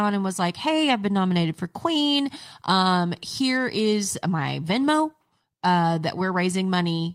on and was like, "Hey, I've been nominated for Queen. Um, here is my Venmo uh, that we're raising money